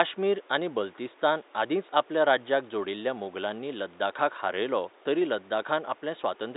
काश्मीर आनी बल्तिस्तान आदींच आपल्या राज्याक जोडिल्ल्या मोगलांनी लद्दाखाक हारयलो, तरी लद्दाखान आपलें स्वातंत्र्य